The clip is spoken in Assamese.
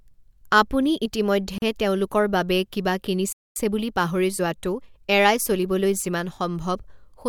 আপুনি ইতিমধ্যে তেওঁলোকৰ বাবে কিবা কিনিছে বুলি পাহৰি যোৱাটো এৰাই চলিবলৈ যিমান সম্ভৱ